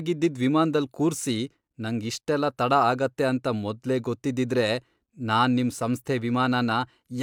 ಆಗಿದ್ದಿದ್ ವಿಮಾನ್ದಲ್ ಕೂರ್ಸಿ ನಂಗ್ ಇಷ್ಟೆಲ್ಲ ತಡ ಆಗತ್ತೆ ಅಂತ ಮೊದ್ಲೇ ಗೊತ್ತಿದ್ದಿದ್ರೆ ನಾನ್ ನಿಮ್ ಸಂಸ್ಥೆ ವಿಮಾನನ